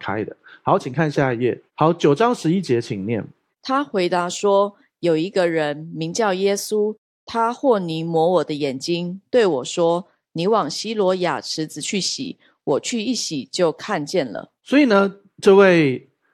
开的。好，请看下一页。好，九章十一节，请念。他回答说：“有一个人名叫耶稣，他或泥抹我的眼睛，对我说：‘你往希罗亚池子去洗，我去一洗就看见了。’所以呢，这位